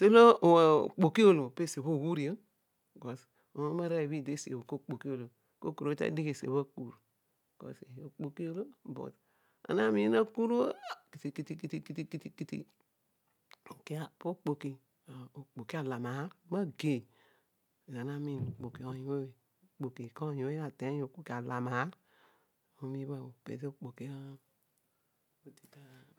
kiti kiti kiti po okpoki ala maar magei ana okpoki noony oony ooy ateeny ikpoki ala maar omo ibha bho pezo okpoki odi